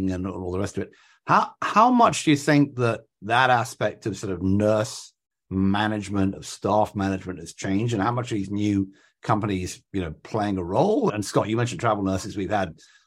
and all the rest of it. How how much do you think that that aspect of sort of nurse management of staff management has changed, and how much are these new companies you know playing a role? And Scott, you mentioned travel nurses. We've had